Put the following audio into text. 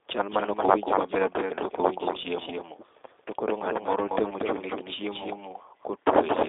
chalni ne ok owinj maber to kendo ok owinj chiemo. To koro ng'at moro temo chune gi chiemo kotweye.